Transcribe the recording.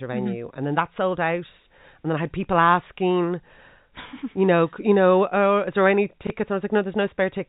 mm-hmm. venue, mm-hmm. and then that sold out. And then I had people asking, you know, you know, oh, is there any tickets? And I was like, no, there's no spare tickets.